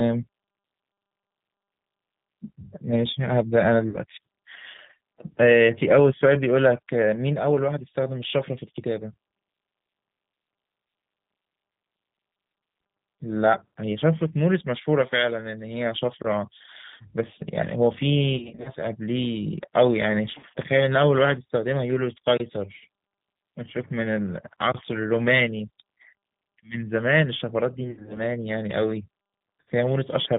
ماشي هبدأ أنا دلوقتي آه في أول سؤال بيقول لك آه، مين أول واحد استخدم الشفرة في الكتابة؟ لا هي شفرة موريس مشهورة فعلا إن هي شفرة بس يعني هو في ناس قبليه أوي يعني شوف تخيل إن أول واحد استخدمها يوليوس قيصر نشوف من العصر الروماني من زمان الشفرات دي من زمان يعني قوي بس هي موريس أشهر